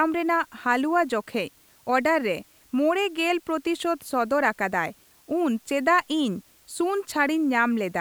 ᱨᱮᱱᱟᱜ ᱦᱟᱞᱩᱣᱟ ᱡᱚᱠᱷᱮᱡᱽ ᱚᱰᱟᱨ ᱨᱮ ᱢᱚᱬᱮ ᱜᱮᱞ ᱯᱨᱚᱛᱤᱥᱚᱛᱚ ᱥᱚᱫᱚᱨ ᱟᱠᱟᱫᱟᱭ ᱩᱱ ᱪᱮᱫᱟᱜ ᱤᱧ ᱥᱩᱱ ᱪᱷᱟᱹᱲᱤᱧ ᱧᱟᱢ ᱞᱮᱫᱟ